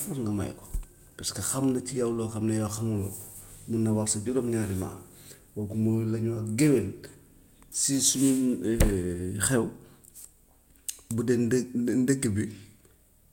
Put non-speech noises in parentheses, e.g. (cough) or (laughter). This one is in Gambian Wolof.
force nga may ko, parce que xam na ci yow loo xam ne yow xamuloo ko, (noise) mun na wax sa juróom-ñaari maam, kooku moom lañuy wax géwél si suñu (hesitation) xew (noise) bu dee ndé- ndé- ndékki bi